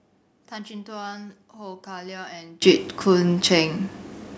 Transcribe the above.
Tan Chin Tuan Ho Kah Leong and Jit Koon Ch'ng